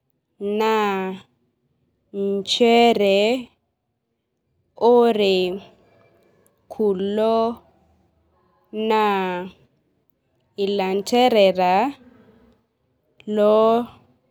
na nchere ore kulo na ilanderera